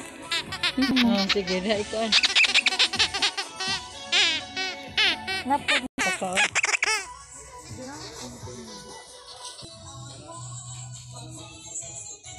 oh, sige, dahil ko. Napod mo ka pa.